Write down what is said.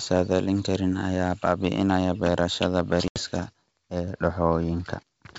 saadaalin karin ayaa baabi�inaya beerashada bariiska ee dooxooyinka.